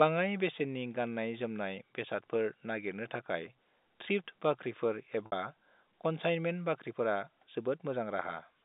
बाङाय बेसेन्नि गान्नाय-जोमनाय बेसादफोर नागिरनो थाखाय थ्रिफ्ट बाख्रिफोर एबा कन्साइनमेन्ट बाख्रिफोरा जोबोद मोजां राहा।